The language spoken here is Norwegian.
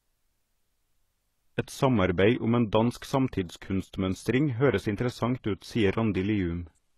- Et samarbeid om en dansk samtidskunstmønstring høres interessant ut, sier Randi Lium.